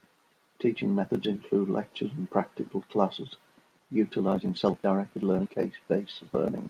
Teaching methods include lectures and practical classes, utilising self-directed learning and case-based learning.